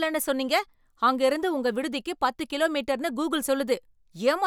சொன்னீங்க, அங்க இருந்து உங்க விடுதிக்கு பத்து கிலோமீட்டர்னு கூகிள் சொல்லுது.